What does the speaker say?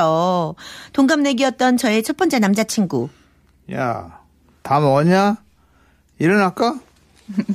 거죠. 동갑내기였던 저의 첫 번째 남자친구. 야, 다 먹었냐? 일어날까?